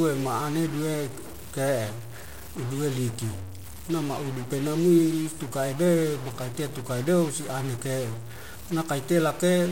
ma'ane duwe ke'e uduwe liki. nama udu penamui stukai be makang te tukai deu sih anek e nakaitelak ke